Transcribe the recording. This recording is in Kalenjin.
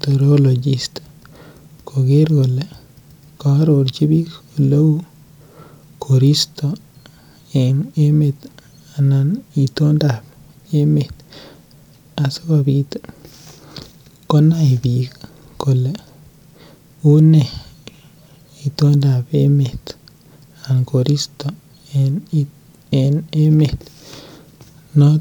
meteorologist koker kole koarorchi bik oleuu korista en emeet anan itondab emeet. Asikobit konai bik kole unee itondab emeet anan koristab emeet noton